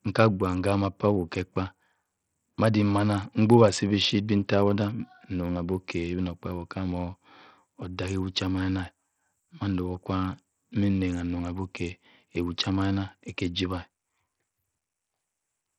ma abyubha nkama pa awo ke ekpa madin mama nbọkiasi bipurit be ntawoda nnronam bọ oka ibinokpabyi otam ọọ ada ka wa cha mayima manda kwa emmi rannag okay awo cha mayima aka chiwa